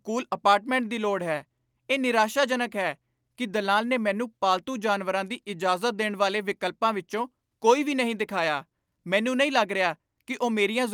ਅਨੁਕੂਲ ਅਪਾਰਟਮੈਂਟ ਦੀ ਲੋੜ ਹੈ। ਇਹ ਨਿਰਾਸ਼ਾਜਨਕ ਹੈ ਕਿ ਦਲਾਲ ਨੇ ਮੈਨੂੰ ਪਾਲਤੂ ਜਾਨਵਰਾਂ ਦੀ ਇਜਾਜ਼ਤ ਦੇਣ ਵਾਲੇ ਵਿਕਲਪਾਂ ਵਿੱਚੋਂ ਕੋਈ ਵੀ ਨਹੀਂ ਦਿਖਾਇਆ। ਮੈਨੂੰ ਨਹੀਂ ਲੱਗ ਰਿਹਾ ਕਿ ਉਹ ਮੇਰੀਆਂ